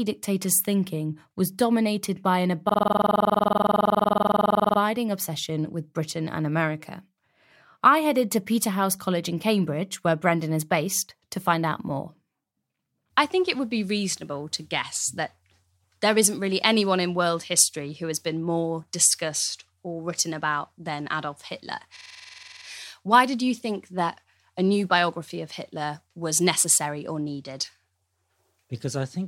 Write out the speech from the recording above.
dictator's thinking was dominated by an abiding obsession with Britain and America. I headed to Peterhouse College in Cambridge, where Brendan is based, to find out more. I think it would be reasonable to guess that there isn't really anyone in world history who has been more discussed or written about than Adolf Hitler. Why did you think that a new biography of Hitler was necessary or needed? Because I think